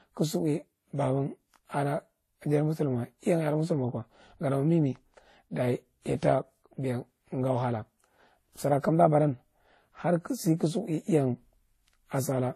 kagu si uwi baba ada musilumwa iyan musilum wako gatamo me me daye itabeya gasa wahala, siwa kat umda, abaram har kagu si kasi lwi iyan a sala,